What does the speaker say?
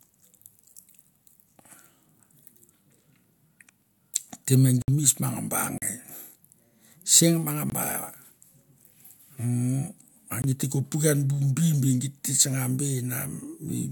te me gimis mangaba nge seng mangaba umm a gi te ko puke an bu bi git te tsanga be na mi